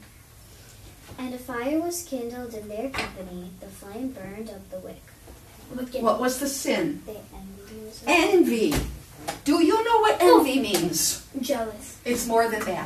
And a fire was kindled in their company. The flame burned up the wick. Wicked. What was the sin? Envy. Do you know what oh. envy means? Jealous. It's more than that.